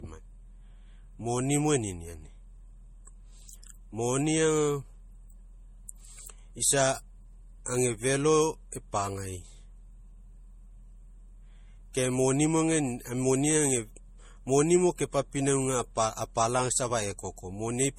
Moni mo eniniani, moni aga isa agefelo epagai ke moni mo kepapinauga aga apala safa ekoko moniai